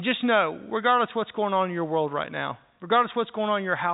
just know, regardless what's going on in your world right now, regardless what's going on in your house